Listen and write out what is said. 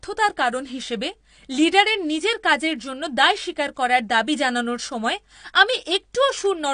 ব্যর্থতার কারণ হিসেবে লিডারের নিজের কাজের জন্য দায় স্বীকার করার দাবি জানানোর সময় আমি একটুও সুর